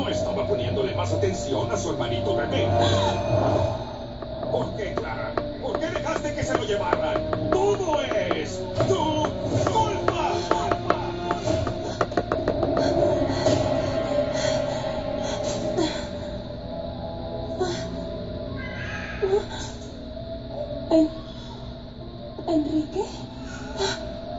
no estaba poniéndole más atención a su hermanito bebé? ¿Por qué, Clara? ¿Por qué dejaste que se lo llevaran? ¡Todo es tu culpa! ¿En... ¿Enrique?